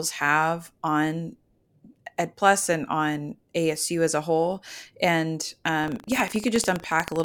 have on Ed Plus and on ASU as a whole. And um, yeah, if you could just unpack a little